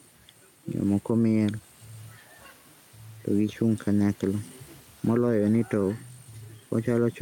jomoko mielto gichung' kanyakla moloyo nito ochalo